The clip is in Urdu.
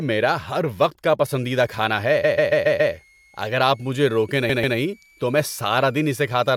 میرا ہر وقت کا پسندیدہ کھانا ہے، اگر آپ مجھے روکیں نہیں تو میں سارا دن اسے کھاتا